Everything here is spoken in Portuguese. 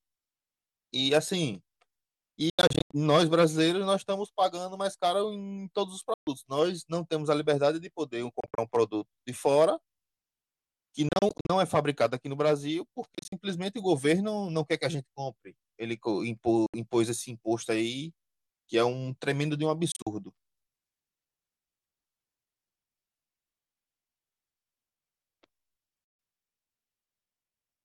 E assim, e a gente, nós brasileiros, nós estamos pagando mais caro em todos os produtos. Nós não temos a liberdade de poder um comprar um produto de fora que não, não é fabricado aqui no Brasil, porque simplesmente o governo não quer que a gente compre. Ele co- impo- impôs esse imposto aí, que é um tremendo de um absurdo.